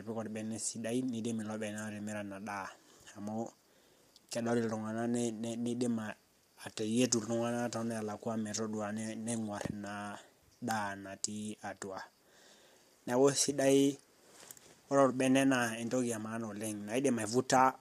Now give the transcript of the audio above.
atipika olbene sidai naa eidim ilo bene atimira ina daa amu keidim iltung'ana atodua neidim ateyietu iltung'ana toonnalakwa metadua neng'war ina daa natii atua. Neaku ore olbene naa entoki e maana oleng', eidim aivuta